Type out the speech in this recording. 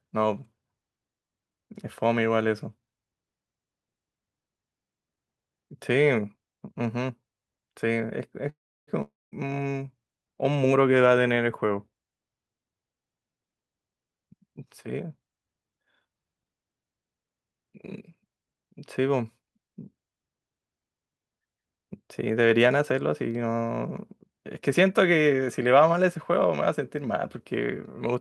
No, es fome igual eso. Sí, ujú, Sí, es, es como un- un muro que va a tener el juego. Sí, mm, sí, po. Sí, deberían hacerlo así, no... Es que siento que si le va mal a ese juego me va a sentir mal porque me gustó